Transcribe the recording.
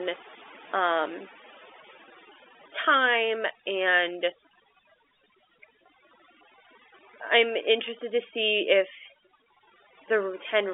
um, time and I'm interested to see if the ten